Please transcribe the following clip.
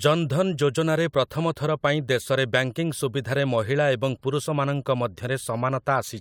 ଜନ୍ ଧନ୍ ଯୋଜନାରେ ପ୍ରଥମ ଥର ପାଇଁ ଦେଶରେ ବ୍ୟାଙ୍କିଙ୍ଗ ସୁବିଧାରେ ମହିଳା ଏବଂ ପୁରୁଷମାନଙ୍କ ମଧ୍ୟରେ ସମାନତା ଆାସିଛି